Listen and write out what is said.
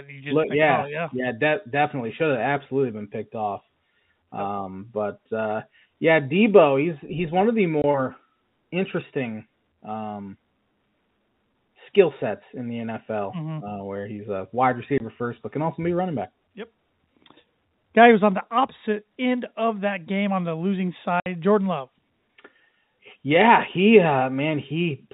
you just Look, think, yeah, oh, yeah, yeah, de- definitely should have absolutely been picked off. Um, but uh, yeah, Deebo, he's he's one of the more interesting um, skill sets in the NFL, mm-hmm. uh, where he's a wide receiver first, but can also be running back. Yep. Guy who was on the opposite end of that game on the losing side, Jordan Love. Yeah, he uh man, he